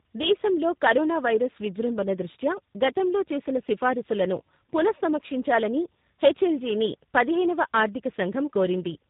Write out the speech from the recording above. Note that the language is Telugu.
దేశంలో కరోనా వైరస్ విజృంభణ దృష్ట్యా, గతంలో చేసిన సిఫారసులను పునః సమీక్షించాలని హెచ్ఎల్జీని పదిహేనవ ఆర్థిక సంఘం కోరింది.